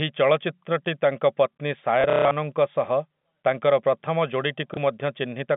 ଚଳଚ୍ଚିତ୍ରଟି ତାଙ୍କ ପତ୍ନୀ ସାୟରା ବାନୋଙ୍କ ସହ ତାଙ୍କର ପ୍ରଥମ ଯୋଡ଼ିଟିକୁ ମଧ୍ୟ ଚିହ୍ନିତ